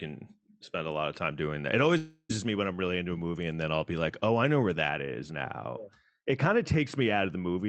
can spend a lot of time doing that. It always amazes me when I'm really into a movie and then I'll be like, oh, I know where that is now. Yeah. It kind of takes me out of the movie a little